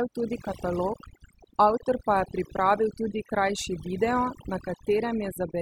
tudi katalog, avtor pa je pripravil tudi krajši video, na katerem je